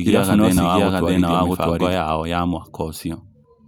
Irabu no cigĩaga thĩina wa gũtwarithia mĩbango yao ya mwaka ũcio